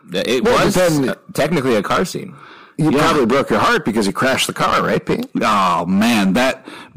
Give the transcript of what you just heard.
It well, was then, uh, technically a car scene. You yeah. probably broke your heart because you crashed the car, right, Pete? Oh, man. That